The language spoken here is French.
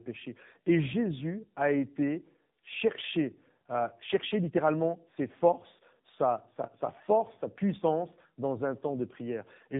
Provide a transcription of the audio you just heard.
péchés. Et Jésus a été cherché, euh, chercher littéralement ses forces, sa, force, sa puissance dans un temps de prière. Et